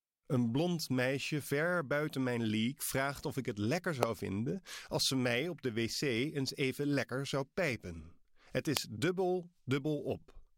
Een blond meisje ver buiten mijn league vraagt of ik het lekker zou vinden als ze mij op de wc eens even lekker zou pijpen. Het is dubbel, dubbel op.